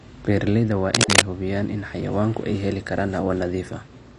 Beeralayda waa in ay hubiyaan in xayawaanku ay heli karaan hawo nadiif ah.